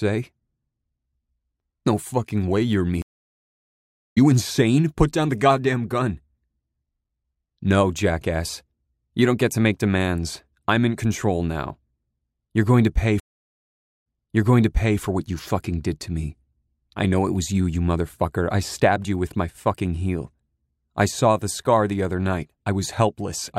say? No fucking way you're Mia. you insane? Put down the goddamn gun. No, jackass. You don't get to make demands. I'm in control now. You're going to pay for what you fucking did to me. I know it was you, you motherfucker. I stabbed you with my fucking heel. I saw the scar the other night. I was helpless. I